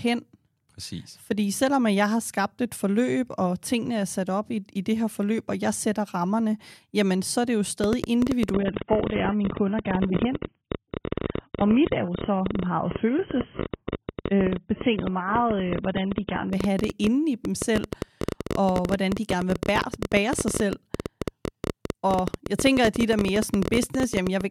hen? Præcis. Fordi selvom jeg har skabt et forløb, og tingene er sat op i, i det her forløb, og jeg sætter rammerne, jamen så er det jo stadig individuelt, hvor det er, mine kunder gerne vil hen. Og mit er jo så meget følelses øh, betinget meget, øh, hvordan de gerne vil have det inde i dem selv, og hvordan de gerne vil bære, bære sig selv. Og jeg tænker, at de der mere sådan business, jamen jeg vil